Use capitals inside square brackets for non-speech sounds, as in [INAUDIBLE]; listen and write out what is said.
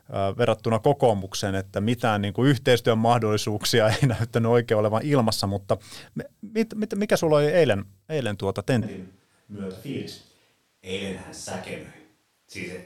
verrattuna kokoomukseen, että mitään niin kuin yhteistyön mahdollisuuksia [LAUGHS] ei näyttänyt oikein olevan ilmassa, mutta mit, mit, mikä sulla oli eilen, eilen tuota tentin myötä fiilis? Eilen hän säkenöi. Siis että